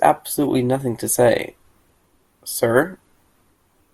absolutely nothing to say 'Sir?'